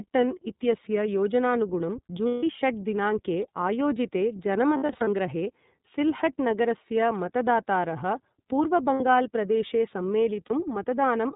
बेट्टन् इत्यस्य योजनानुगुणं जुलै षट् दिनाङ्के आयोजिते जनमतसङ्ग्रहे सिल्हट् नगरस्य मतदातारः पूर्वबङ्गाल् प्रदेशे सम्मेलितुं मतदानम्